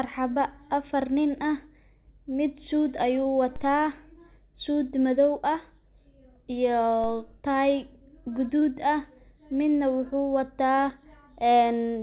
afar nin ah ,mid suud ayu wataa, suud madow ah iyo tie gadud ah ,midna wuxu wataa